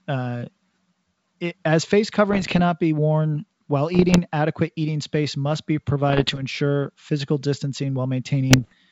it, as face coverings cannot be worn while eating, adequate eating space must be provided to ensure physical distancing while maintaining